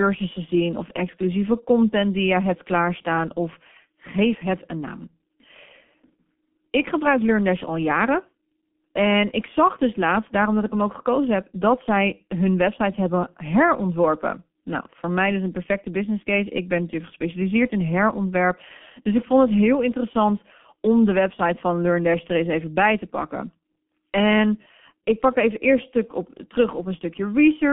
cursussen zien of exclusieve content die je hebt klaarstaan. Of geef het een naam. Ik gebruik LearnDash al jaren. En ik zag dus laatst, daarom dat ik hem ook gekozen heb, dat zij hun website hebben herontworpen. Nou, voor mij dus een perfecte business case. Ik ben natuurlijk gespecialiseerd in herontwerp. Dus ik vond het heel interessant om de website van LearnDash er eens even bij te pakken. En ik pak even eerst stuk op, terug op een stukje research.